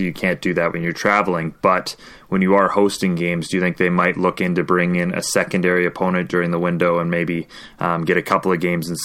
you can't do that when you're traveling, but when you are hosting games, do you think they might look into bringing in a secondary opponent during the window and maybe um, get a couple of games instead